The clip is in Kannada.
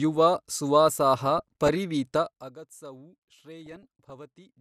ಯುವಾ ಸುವಾಸಾಹಾ ಪರಿವೀತ ಆಗಾತ್ಸಊ ಶ್ರೇಯನ್ ಭವತಿ